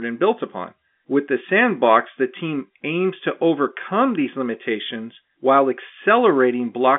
and built upon. With the sandbox, the team aims to overcome these limitations while accelerating